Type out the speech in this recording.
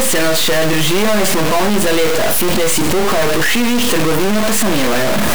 se nas še držijo in smo polni zaleta, fitnesi pokajo po šivih, trgovine pa samevajo.